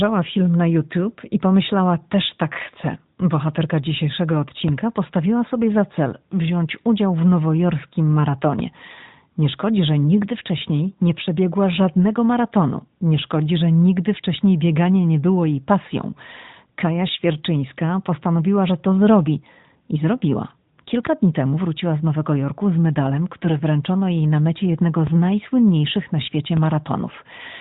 film na YouTube i pomyślała: Też tak chcę. Bohaterka dzisiejszego odcinka postawiła sobie za cel wziąć udział w nowojorskim maratonie. Nie szkodzi, że nigdy wcześniej nie przebiegła żadnego maratonu. Nie szkodzi, że nigdy wcześniej bieganie nie było jej pasją. Kaja Świerczyńska postanowiła, że to zrobi i zrobiła. Kilka dni temu wróciła z Nowego Jorku z medalem, który wręczono jej na mecie jednego z najsłynniejszych na świecie maratonów.